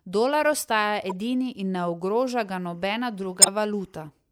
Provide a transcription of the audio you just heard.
Dolar ostaja edini in ne ogroža ga nobena druga valuta.